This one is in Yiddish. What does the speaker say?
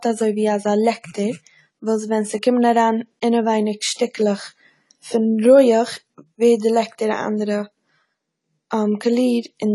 אזוי ווי א לעקטער וואס ווען ס'קומען אריין אינעווייניג שטיקלעך פון רויעך ווערט די לעקטער א אנדערע קאליר און